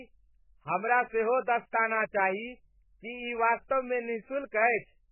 हमरा सेहो दस्ताना चाही। की ई वास्तवमे निःशुल्क अछि?